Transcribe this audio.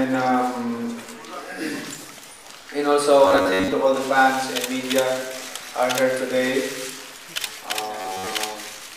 and um, and also I want to thank to all the fans and media are here today. Uh, of